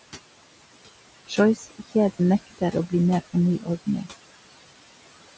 Choice-kjeden nekter å bli med på ny ordning.